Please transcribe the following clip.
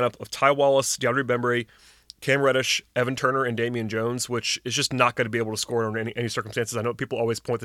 of Ty Wallace, DeAndre Bembry, Cam Reddish, Evan Turner, and Damian Jones, which is just not going to be able to score under any, any circumstances. I know people always point